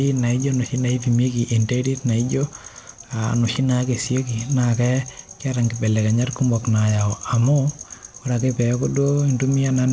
naijo inoshi naipimieki enterit naijo uh inoshi nakesieki naake keeta inkibelekenyat kumok nayau amu ore ake peeku duo intumia duo naa